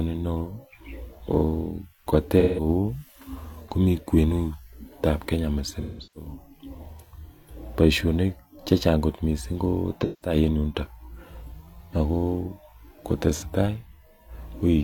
taonit neo koter kou komi kwenut ab Kenya misima, so boisionik chechang kot missing ko tesetai en yuniton ako kotesetai ko